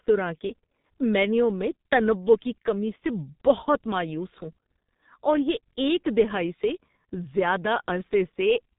restaurant کے menu میں تنوع کی کمی سے بہت مایوس ہوں اور یہ ایک دہائی سے زیادہ عرصے سے